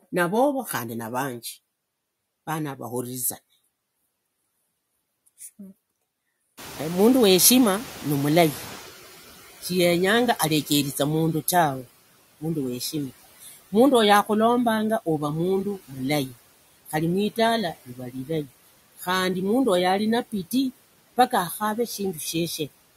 nivovo, khandi ni ange, vana vahurizane, mundu wa heshima nimulai, shiyenyanga arejeriza mundu tawe mundu wa heshima. Mundogo akhumulombanga uvamundu mulai, khari mwitala rivu rirai, khandi mundogo hari na bidii paka akhave shindu sheshe